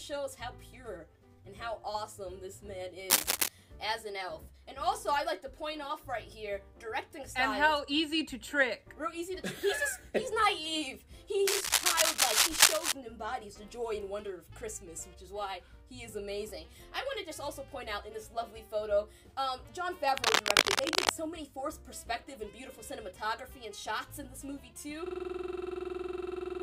shows how pure and how awesome this man is as an elf. And also, I like to point off right here directing style. And how easy to trick. Real easy to. he's just he's naive. He he's childlike. He shows and embodies the joy and wonder of Christmas, which is why he is amazing. I want to just also point out in this lovely photo, um, Jon Favreau directed. They did so many forced perspective and beautiful cinematography and shots in this movie too.